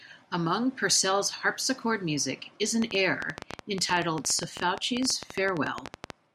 Among Purcell's harpsichord music is an air entitled "Sefauchi's Farewell".